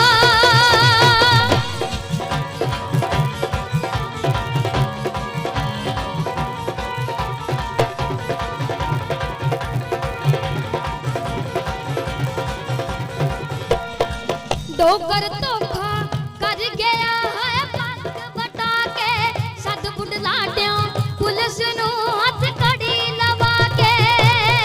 ਨੌਕਰ ਧੋਖਾ ਕਰ ਗਿਆ ਹੈ ਪੰਖ ਵਟਾ ਕੇ ਸੱਤ ਬੁੱਢਲਾ ਟਿਓ ਪੁਲਿਸ ਨੂੰ ਹੱਥ ਕੜੀ ਲਵਾ ਕੇ